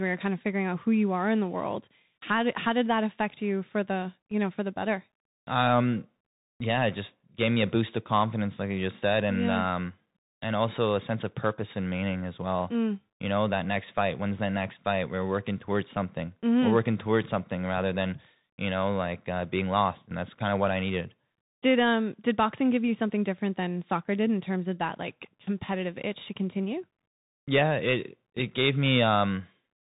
where you're kind of figuring out who you are in the world. How did, how did that affect you for the you know for the better? Um, yeah, it just gave me a boost of confidence, like you just said, and yeah. um, and also a sense of purpose and meaning as well. Mm. You know, that next fight. When's that next fight? We're working towards something. Mm-hmm. We're working towards something rather than you know like uh, being lost, and that's kind of what I needed. Did um did boxing give you something different than soccer did in terms of that like competitive itch to continue? Yeah, it it gave me um